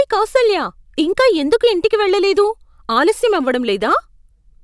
కౌసల్యా, ఇంకా ఎందుకు ఇంటికి వెళ్ళలేదు? ఆలస్యం అవ్వడం లేదా?